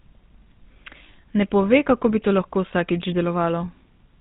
Ne pove, kako bi to lahko vsakič delovalo.